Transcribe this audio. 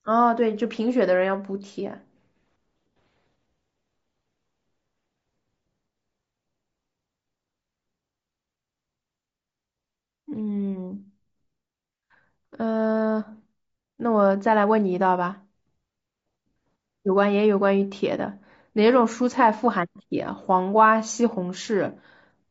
哦，对，就贫血的人要补铁。嗯，呃，那我再来问你一道吧。有关也有关于铁的，哪种蔬菜富含铁？黄瓜、西红柿、